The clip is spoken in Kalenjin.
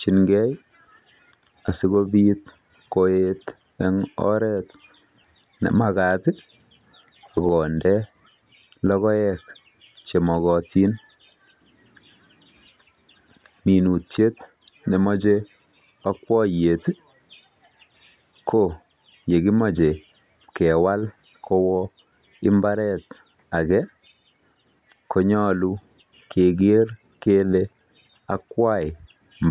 makchingei asikobik koek eng oret nemakat sikonde logoek chemakotin. Minutiet nemachei akwaiyet ko yekimachei kewal kowa mbaret age konyolu keker kele akwai